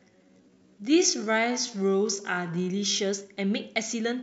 these rice rolls are delicious and make excellent